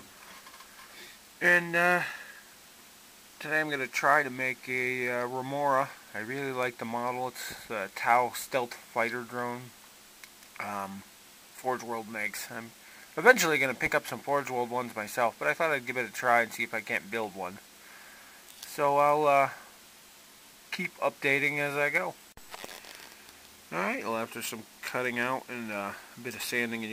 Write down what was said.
And uh, today I'm going to try to make a uh, Remora. I really like the model. It's the Tau Stealth Fighter drone. Um, Forge World makes. I'm eventually going to pick up some Forge World ones myself, but I thought I'd give it a try and see if I can't build one. So I'll uh, keep updating as I go. Alright, well after some cutting out and uh, a bit of sanding, and you